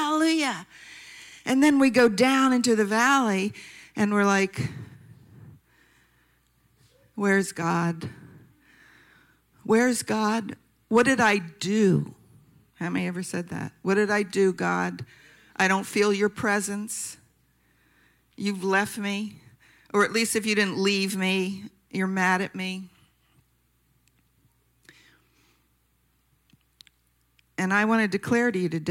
Hallelujah. And then we go down into the valley and we're like, where's God? Where's God? What did I do? How many ever said that? What did I do, God? I don't feel your presence. You've left me. Or at least if you didn't leave me, you're mad at me. And I want to declare to you